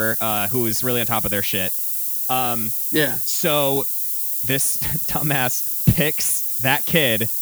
uh, who was really on top of their shit. Um, yeah. So this dumbass picks that kid.